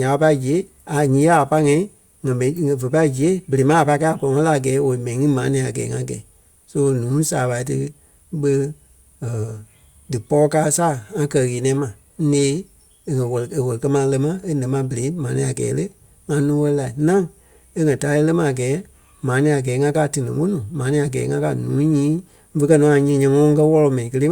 nyaa a pai zíɣei a ǹyee a pai ŋ̀ɛi and mɛni ŋa- vé pai zíɣei berei máŋ a pâi kɛi a gɔ́lɔŋɔɔ la a gɛɛ owei mɛni ŋí maa nɛ̃ɛ a gɛɛ ŋá gɛ̀i. So nuu saaɓa ti ɓe dí pɔɔ káa saa ŋa kɛ-ɣeniɛi ma. Ńee e kɛ̀ wɛli- e wɛli-kɛ-ma lɛ́ ma e lɛ́ ma a berei maa nɛ̃ɛ a gɛɛ le ŋá nuu wɛ́li lai. Ńâŋ e ŋa táre lɛ́ ma a gɛɛ maa nɛ̃ɛ a gɛɛ ŋá kɛ́ a téniŋ-ɓo nuu, maa nɛ̃ɛ a gɛɛ a kaa a núu nyii ḿve kɛ nɔ nyî-nyɔmɔɔ ŋ́gɛ wôlɔ mɛni kélee